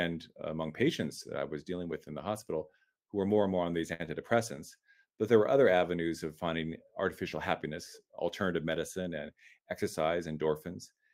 trend among patients that I was dealing with in the hospital who were more and more on these antidepressants but there were other avenues of finding artificial happiness, alternative medicine, and exercise, endorphins.